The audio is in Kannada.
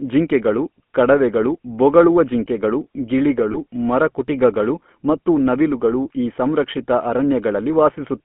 ಜಿಂಕೆಗಳು, ಕಡವೆಗಳು, ಬೊಗಳುವ ಜಿಂಕೆಗಳು, ಗಿಳಿಗಳು, ಮರಕುಟಿಗಗಳು ಮತ್ತು ನವಿಲುಗಳು ಈ ಸಂರಕ್ಷಿತ ಅರಣ್ಯಗಳಲ್ಲಿ ವಾಸಿಸುತ್ತವೆ.